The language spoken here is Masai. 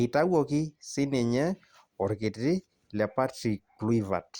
Eitawuoki sininye orkiti le Patrick Kluivert